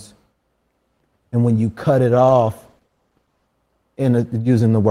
and when you cut it off, in a, using the word